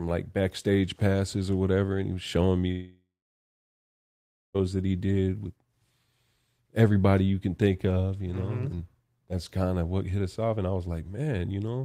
like backstage passes or whatever, and he was showing me shows that he did with everybody you can think of, you know. Mm-hmm. And that's kind of what hit us off. And I was like, man, you know,